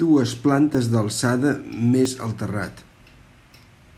dues plantes d'alçada més el terrat.